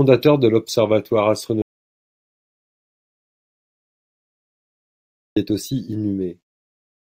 fondateur de l'observatoire astronomique est aussi inhumé.